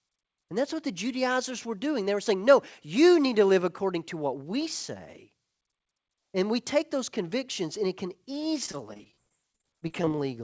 And that's what the Judaizers were doing. They were saying, no, you need to live according to what we say and we take those convictions, and it can easily become